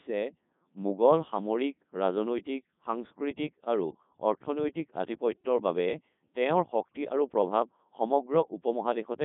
মোগল সামৰিক, ৰাজনৈতিক, সাংস্কৃতিক আৰু অৰ্থনৈতিক আধিপত্যৰ বাবে তেওঁৰ শক্তি আৰু প্ৰভাৱ সমগ্ৰ উপমহাদেশতে